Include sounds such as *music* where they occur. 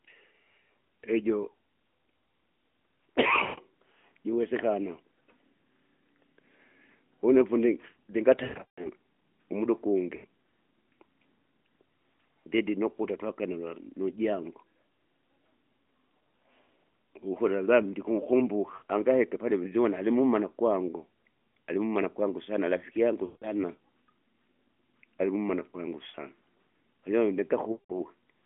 Ejo *noise* jiwesekana, une pundi ndingatamwe umuda ukungi, ndidi nokuta twakana lwa nujangu. Ukola zamu ndikinkumbuka angaheke padebe ndiwona alimumana kwangu, alimimana kwangu sana rafiki yangu sana, alimumana kwangu sana lakilelo ndikakumbuka